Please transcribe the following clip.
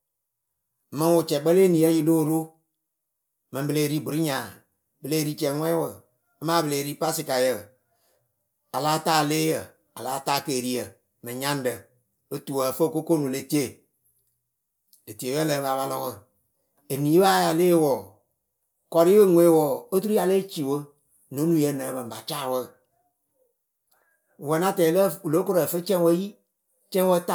Mɨŋ wɨcɛkpǝ le eniyǝ yɨ lóo ro mɨŋ pɨ lée ri burunya pɨ lée ri cɛŋŋwɛŋwǝ amaa pɨ lée pasikayǝ a láa taa eleeyǝ a láa ekeriyǝ mɨ nyaŋɖǝ lo tuwǝ ǝ fɨ o ko koonu le tie Le tieyɨwe ǝ lǝ́ǝ pǝ a pa lɔ wǝ. eniyɨwe a ya lée yee wɨ wɔɔ, Kɔrɩye ŋwe wɔɔ oturu ya lée ciwǝ no nuŋyǝ nǝ́ǝ pǝ ŋ ba ca wǝǝ wǝ na tɛŋ lǝ wɨlo korǝ fɨ cɛwǝ yi cɛŋwǝ ta